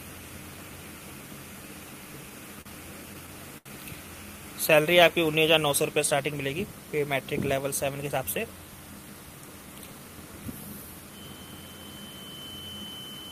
salary आपकी उन्नीस हज़ार नौ सौ रुपये स्टार्टिंग मिलेगी पे मैट्रिक लेवल सेवन के हिसाब से